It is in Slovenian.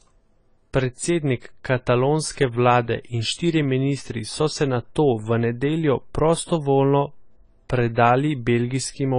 Predsednik katalonske vlade in štirje ministri so se nato v nedeljo prostovoljno predali belgijskim